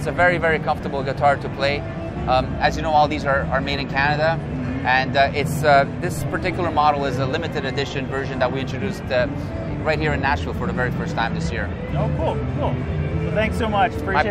a very, very comfortable guitar to play. Um, as you know, all these are, are made in Canada. Mm-hmm. And uh, it's uh, this particular model is a limited edition version that we introduced uh, right here in Nashville for the very first time this year. Oh, cool, cool. Well, thanks so much. Appreciate My